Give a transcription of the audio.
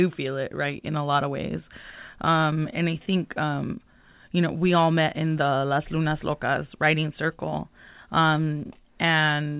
do feel it right in a lot of ways um, and i think um, you know we all met in the las lunas locas writing circle um, and